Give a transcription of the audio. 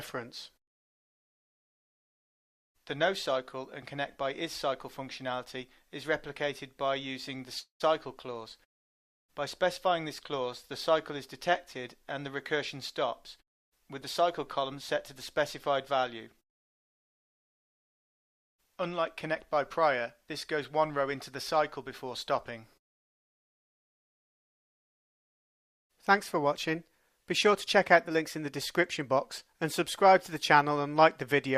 reference. The noCycle and connect by isCycle functionality is replicated by using the cycle clause. By specifying this clause, the cycle is detected and the recursion stops, with the cycle column set to the specified value. Unlike connect by prior, this goes one row into the cycle before stopping. Thanks for watching. Be sure to check out the links in the description box and subscribe to the channel and like the video